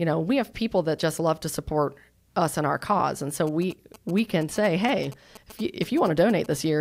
You know, we have people that just love to support us and our cause. And so we we can say, "Hey, if you if you want to donate this year